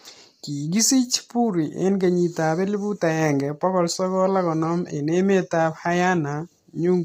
Kikisich Puri eng kenyit ap 1950 emet ap Haryana ngunyut